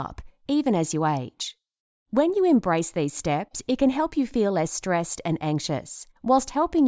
even as you age. When you embrace these steps, it can help you feel less stressed and anxious, whilst helping